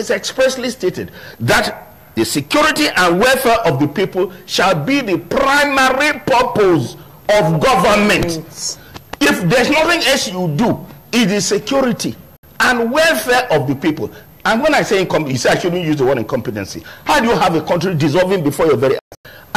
is expressly stated that the security and welfare of the people shall be the primary purpose of government. If there's nothing else you do, it is security and welfare of the people. And when I say incompetency, I shouldn't use the word incompetency. How do you have a country dissolving before your very eyes?